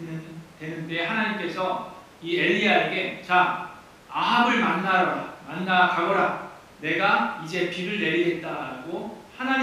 되는, 되는 때에 하나님께서 이 엘리야에게 자 아합을 만나라 러 만나 가거라 내가 이제 비를 내리겠다라고 하나님께서